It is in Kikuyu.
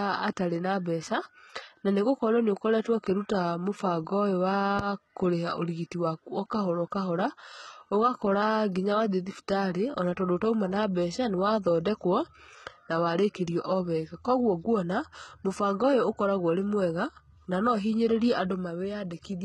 atarĩ na mbeca. Na nĩgũkorwo nĩ ũkoretwo ũkĩruta mũbango ũyũ wa kũrĩha ũrigiti waku o kahora o kahora, ũgakora ona tondũ wathiĩ thibitarĩ ũtauma na mbeca nĩwathondekwo na warĩkĩrio o wega. Koguo nguona mũbango ũyũ ũkoragwo wĩ mwega na no hinyĩrĩrie andũ mawĩyandĩkithie